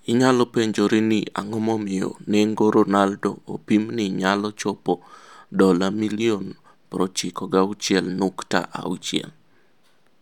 Inyalo penjori ni ang'o momiyo nengo Ronaldo opim ni nyalo chopo $96,6 milioni.